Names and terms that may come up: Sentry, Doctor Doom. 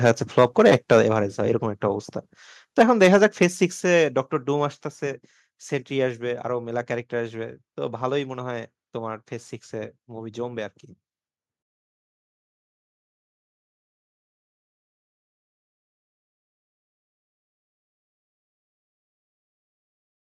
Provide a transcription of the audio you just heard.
দেখা যাচ্ছে ফ্লপ করে একটা এভারেজ হয় এরকম একটা অবস্থা তো এখন দেখা যাক ফেজ সিক্স এ ডক্টর ডুম আসতেছে সেন্ট্রি আসবে আরো মেলা ক্যারেক্টার আসবে তো ভালোই মনে হয় তোমার ফেজ সিক্স এ মুভি জমবে আর কি